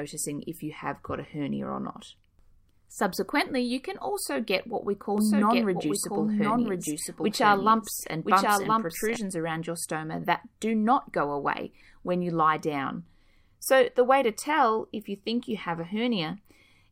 noticing if you have got a hernia or not. Subsequently, you can also get what we call non reducible hernias, which are lumps and bumps and protrusions around your stoma that do not go away when you lie down. So, the way to tell if you think you have a hernia